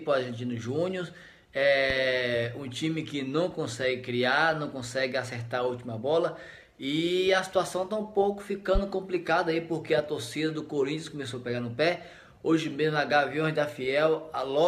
para o Argentino Júnior, é um time que não consegue criar, não consegue acertar a última bola e a situação tá um pouco ficando complicada aí porque a torcida do Corinthians começou a pegar no pé. Hoje mesmo a Gaviões da Fiel, logo